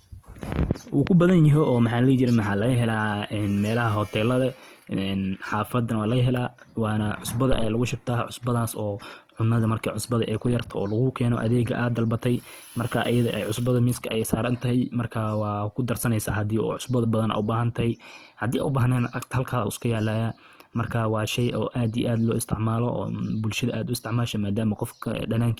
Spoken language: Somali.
Wukubadanyehey oo maha ladihijiree waxa lagahela een melaha hotelada ee hafadana waagahela, wana cusbada ayana aguahubta scusbada oo cunada amarkay cusbda kuyartahay lagukeno adega aad dalbatay marka iyada eh cusbada miska ayay sarantehe, markaa waad kudarsaneysa hadhi aad cusbo ubahantahay hadhi aad ubahned dagta halka ayu iskayal, marka wa shey aad iyo aad loisticmalo bulshada uisticmasho maadamu gofka danankisa